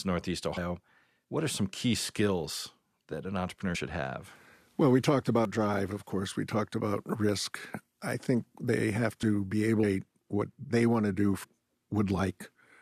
Northeast Ohio. What are some key skills that an entrepreneur should have? Well, we talked about drive, of course. We talked about risk. I think they have to be able separate what they want to do from would like